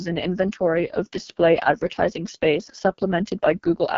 an inventory of display advertising space supplemented by Google